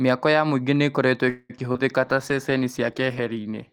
Mĩako ya mũingi nĩ ĩkoretwo ĩkĩhũthĩka ta ceceni cia keheri-inĩ